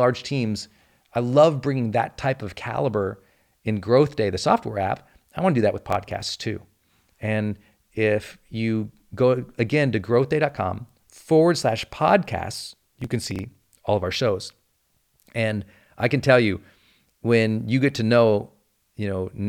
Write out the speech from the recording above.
large teams I love bringing that type of caliber in Growth Day, the software app. I want to do that with podcasts too. And if you go again to growthday.com forward slash podcasts, you can see all of our shows. And I can tell you, when you get to know, you know,